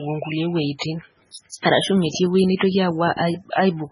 kulie weitin. Arashu metii ewei neitoki awuo aibukori